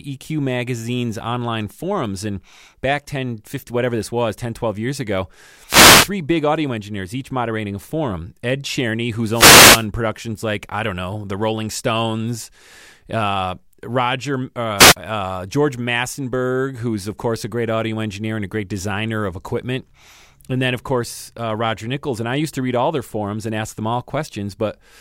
EQ magazine's online forums. And back 10, 50, whatever this was, 10, 12 years ago, there were three big audio engineers, each moderating a forum. Ed Cherney, who's only done productions like, I don't know, the Rolling Stones, uh, Roger uh, uh, George Massenburg, who's of course a great audio engineer and a great designer of equipment, and then, of course, uh, Roger Nichols. And I used to read all their forums and ask them all questions. But